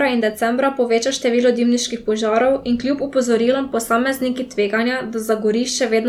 in decembra poveča število dimniških požarov in kljub opozorilom posamezniki tveganja, da zagori, še vedno